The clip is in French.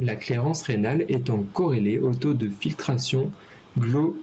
La clairance rénale étant corrélée au taux de filtration